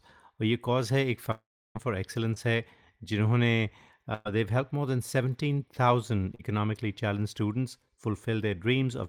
और ये कॉज है एक फॉर एक्सलेंस है जिन्होंने they've help more than seventeen thousand economically challenge students fulfill their dreams of